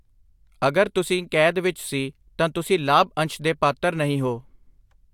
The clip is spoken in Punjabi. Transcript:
ਅਗਰ ਤੁਸੀਂ ਕੈਦ ਵਿੱਚ ਸੀ, ਤਾਂ ਤੁਸੀਂ ਲਾਭ ਅੰਸ਼ ਦੇ ਪਾਤਰ ਨਹੀਂ ਹੋ।